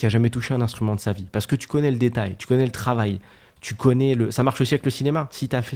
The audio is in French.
qui a jamais touché un instrument de sa vie parce que tu connais le détail, tu connais le travail, tu connais le. Ça marche aussi avec le cinéma. Si tu fait,